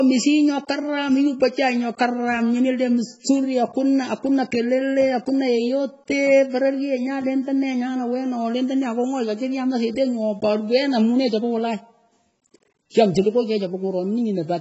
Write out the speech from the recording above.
kyomishih nyokaram yupah chai nyokaram nyinih leh msuri hakuna hakuna kelele hakuna yeyote pereyenyan lendeh nehnyanah wenoh lendeneh kongoy kakiryam aseteh nyoh pat wenah amuneh chopoh kyam chopoh tinih